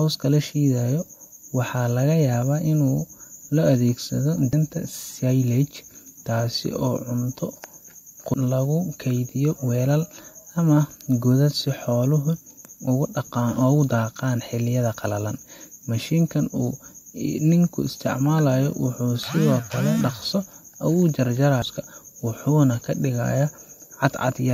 Cawska la shiidayo waxaa laga yaabaa in loo adeegsanayo diyaarinta silage taasoo ah cunto oo lagu kaydiyo weelal ama godad si xooluhu ugu daaqaan xilliyada qalalan. Mashiinka uu ninku isticmaalayo wuxuu si dhaqso ah u jarjarayaa cawska, wuxuuna ka dhigayaa cadcad